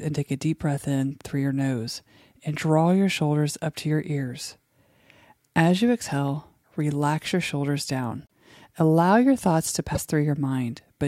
and take a deep breath in through your nose and draw your shoulders up to your ears. As you exhale, relax your shoulders down. Allow your thoughts to pass through your mind, but